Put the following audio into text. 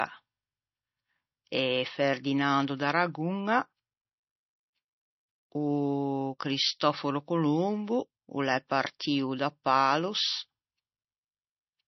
e Ferdinando d'Aragoña o Cristofòro Colombo o l'é partio da Palos